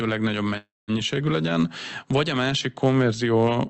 legnagyobb mennyiségű legyen, vagy a másik konverzió